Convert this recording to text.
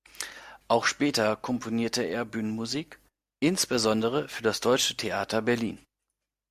Auch später komponierte er Bühnenmusik, insbesondere für das Deutsche Theater Berlin.